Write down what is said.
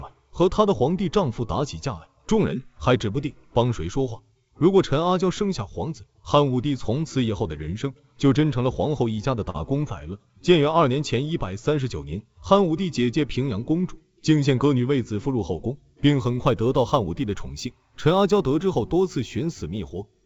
脉，和她的皇帝丈夫打起架来，众人还指不定帮谁说话。如果陈阿娇生下皇子，汉武帝从此以后的人生就真成了皇后一家的打工仔了。建元二年前一百三十九年，汉武帝姐姐平阳公主进献歌女卫子夫入后宫，并很快得到汉武帝的宠幸。陈阿娇得知后，多次寻死觅活。